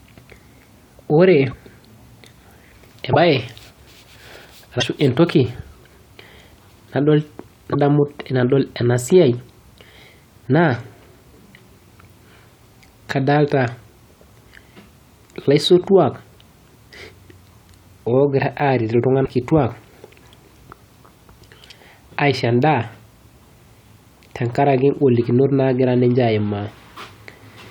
ore ee mbae arashu ee ntoki nadamu tanadol ana siai naa kadalta laisotuak logira aretu ltung'na kitua aisho ndaa tangarake nkolikinot nagira nyee aimaa